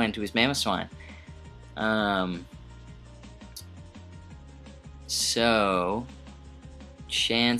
into his Mamoswine. Um, so